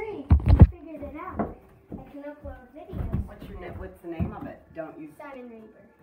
free. I figured it out. I can upload videos. What's your What's the name of it? Don't you Simon Reaper.